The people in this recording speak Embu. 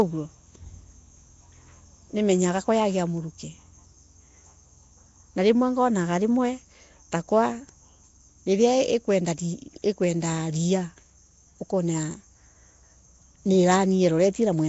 kwayagia muruke na rimwe ngonaga takwa ikwenda ria ni arania iroretie